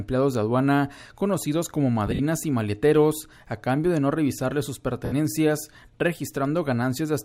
empleados de aduana, conocidos como madrinas y maleteros, a cambio de no revisarles sus pertenencias, registrando ganancias de hasta